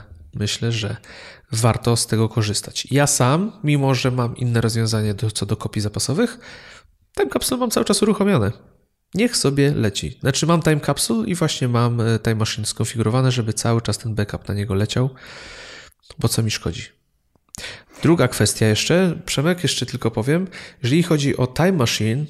myślę, że warto z tego korzystać. Ja sam, mimo że mam inne rozwiązanie do, co do kopii zapasowych, Time Capsule mam cały czas uruchomione. Niech sobie leci. Znaczy mam time capsule i właśnie mam e, time machine skonfigurowane, żeby cały czas ten backup na niego leciał, bo co mi szkodzi. Druga kwestia jeszcze, Przemek, jeszcze tylko powiem, jeżeli chodzi o time machine,